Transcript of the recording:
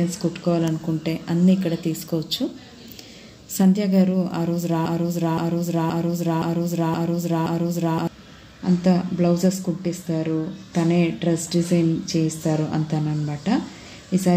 కుట్టుకోవాలనుకుంటే అన్నీ ఇక్కడ తీసుకోవచ్చు సంధ్య గారు ఆ రోజు అంత బ్లౌజెస్ కుట్టిస్తారు తనే డ్రెస్ డిజైన్ చేయిస్తారు అంతానమాట ఈసారి